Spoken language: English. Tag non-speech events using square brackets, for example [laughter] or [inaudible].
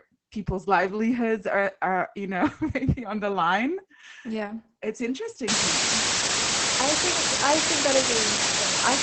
people's livelihoods are are you know [laughs] maybe on the line yeah it's interesting to me i think i think that is really interesting i